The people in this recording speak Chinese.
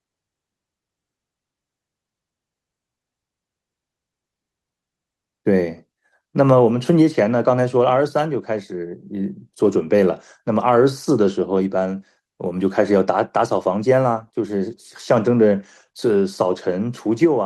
对，那么我们春节前呢，刚才说了二十三就开始嗯做准备了。那么二十四的时候，一般我们就开始要打打扫房间啦，就是象征着是扫尘除旧